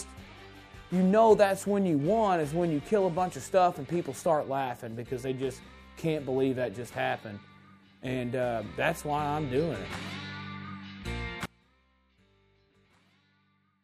you know that's when you won is when you kill a bunch of stuff and people start laughing because they just can't believe that just happened. And uh, that's why I'm doing it.